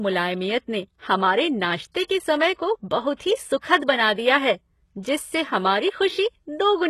मुलायमियत ने हमारे नाश्ते के समय को बहुत ही सुखद बना दिया है जिससे हमारी खुशी दोगुनी